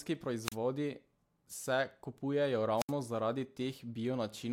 proizvodi se kupujejo ravno zaradi teh bio načinov